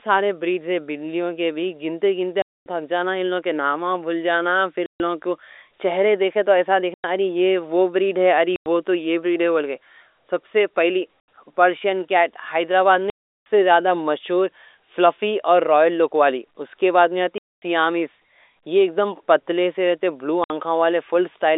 سارے بریڈز ہیں، بلیوں کے بھی، گنتے گنتے تھک جانا، ان لوگا کے ناماں بھل جانا۔ پھر لوگوں کے چہرے دیکھے تو ایسا دیکھنا: اَری یہ وہ بریڈ ہے، اَری وہ تو یہ بریڈ ہے۔ سب سے پہلی پرشین کیٹ حیدرآباد سے زیادہ مشہور، فلفی اور رائل لُک والی۔ اس کے بعد میں آتی سیامیس، یہ اگدم پتلے سے رہتے، بلو آنکھوں والے، فل اسٹائلش،